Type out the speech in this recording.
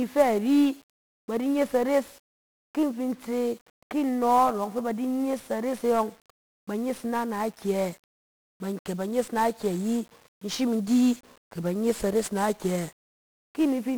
fɛ ari, ba di nyes ares. Ki in fin in tse, ki no arɔ fɛ ba di nyes ares yɔng, ba nyes ina na akyɛ? Kɛ na ba nyes ina na kyɛ? Ayi, in shim in di kɛ ba nyes ares na akyɛ? Ki imi fin